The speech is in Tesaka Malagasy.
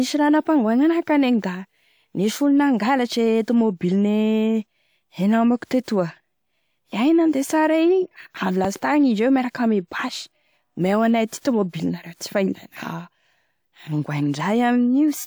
nisy raha nampangoaigny ana ka ineny da nisy olo nangalatry e tomobiline namako tetoa, iay nandeha sara igny avy lastagny indreo miaraka ame basy, omeo anay aty tomobilonareo toa fa ah angoaignin-draha iay amin'io sy